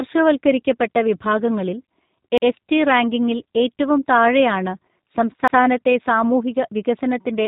പാർശ്വവൽക്കരിക്കപ്പെട്ട വിഭാഗങ്ങളിൽ, എസ്.റ്റി റാങ്കിങ്ങിൽ ഏറ്റവും താഴെയാണ്, സംസ്ഥാനത്തെ സാമൂഹിക വികസനത്തിൻ്റെ